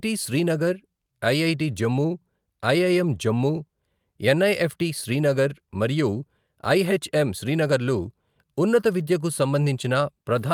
Srinagar, IIT Jammu, IIM Jammu, NIFT Srinagar మరియు IHM శ్రీనగర్లు ఉన్నత విద్యకు సంబంధించిన ప్రధాన